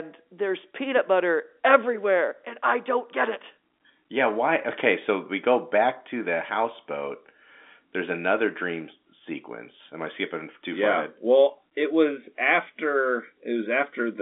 there's peanut butter everywhere and I don't get it. Yeah, why? Okay, so we go back to the houseboat. There's another dream sequence. Am I skipping too far? Yeah. Well, it was after it was after